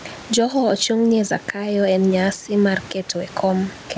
Joho ochunig' ni e Zakayo e niyasi mar keto ekom